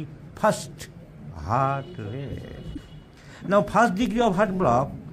fast heart rate. Now, first degree of heart block